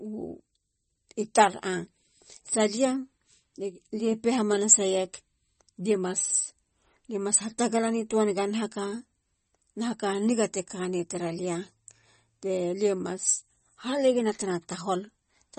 i tar. a. salia. liepe hamanaseyeg. lie mas hatagala nitoa nega naha kanigate kane tara lia. lie mas hale gena tana tahol. sa